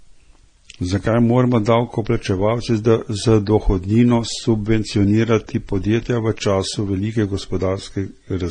Zakaj moramo davkoplačevalci z dohodnino subvencionirati podjetja v času velike gospodarske